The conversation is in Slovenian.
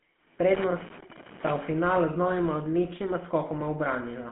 Prednost sta v finalu z novima odličnima skokoma ubranila.